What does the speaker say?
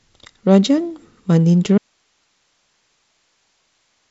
Rajan Manindra